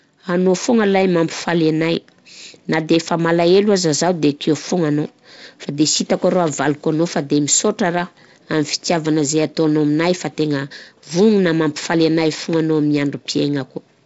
Anao foana lay mampifaly anahy. Na de fa malahelo aza zaho de akeo foana anao fa sy de hitako rô zay havaliko anao fa de misaotra raho amin'ny fitiavagna zay ataonao aminay fa tegna vognona mampifaly anahy foana anao amin'ny androm-piaignako.